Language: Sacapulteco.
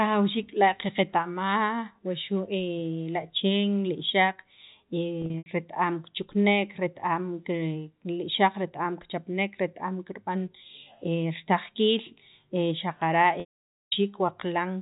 rajawxiik b'la' qaqeta'maj waxu' lachen li ixaq ret- am kichukunek ret- am li ixaq ret- am kichpanek ret- am kirb'an ritaqkiil xaqara' rajawxiik wa qilan